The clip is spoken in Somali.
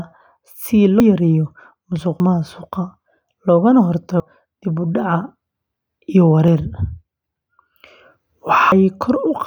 si loo yareeyo musuqmaasuqa, loogana hortago dib-u-dhac iyo wareer, waxay kor u